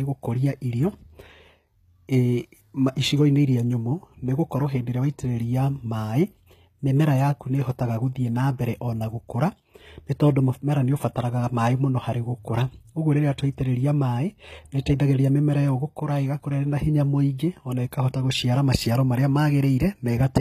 gũkũria irio, icigo-inĩ iria nyũmũ nĩgũkorwo hĩndĩ ĩrĩa waitĩrĩria maaĩ, mĩmera yaku nĩĩhotaga gĩthiĩ na mbere o na gũkũra, nĩ tondũ mũmera nĩũbataraga maaĩ mũno harĩ gũkũra. Ũguo rĩrĩa twaitĩrĩria maaĩ nĩũteithagĩrĩria mĩmera ĩyo gũkũra ĩgakũra ĩna hinya mũingĩ na ĩkahota gũciara maciaro marĩa magĩrĩire na